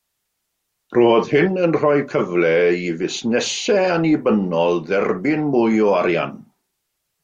Roedd hyn yn rhoi cyfle i fusnesau annibynnol dderbyn mwy o arian